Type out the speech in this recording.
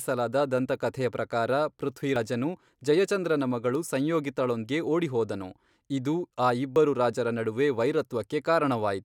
ದಂತಕಥೆಯ ಪ್ರಕಾರ, ಪೃಥ್ವಿರಾಜನು ಜಯಚಂದ್ರನ ಮಗಳು ಸಂಯೋಗಿತಾಳೊಂದಿಗೆ ಓಡಿಹೋದನು, ಇದು ಆ ಇಬ್ಬರು ರಾಜರ ನಡುವೆ ವೈರತ್ವಕ್ಕೆ ಕಾರಣವಾಯಿತು.